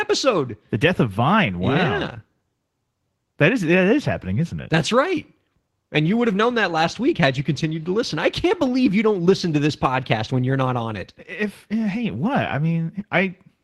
episode. The death of Vine. Wow. Yeah. That is that is happening, isn't it? That's right. And you would have known that last week had you continued to listen. I can't believe you don't listen to this podcast when you're not on it. If eh, hey, what? I mean, I